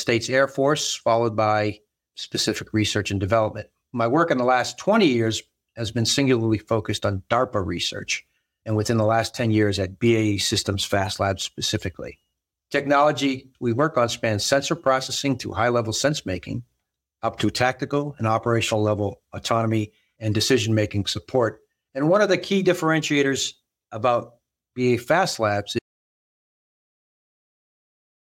States Air Force, followed by specific research and development. My work in the last 20 years has been singularly focused on DARPA research, and within the last 10 years at BAE Systems Fast Lab specifically. Technology we work on spans sensor processing to high level sense making, up to tactical and operational level autonomy and decision making support. And one of the key differentiators about BAE Fast Labs